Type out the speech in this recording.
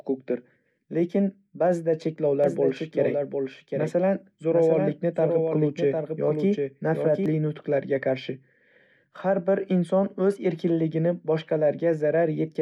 huquqdir, lekin ba'zida cheklovlar bo‘lishi kerak, masalan, zo‘ravonlikni targ‘ib qiluvchi yoki nafratli nutqlarga qarshi. Har bir inson o‘z erkinligini boshqalarga zarar